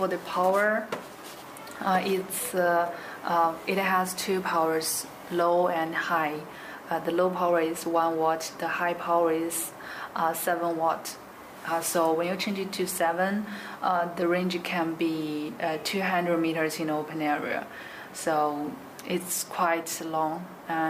the power, uh, it's, uh, uh, it has two powers, low and high. the low power is 1 watt, the high power is 7 watt. Uh, so when you change it to 7, uh, the range can be uh, 200 meters in open area. So it's quite long.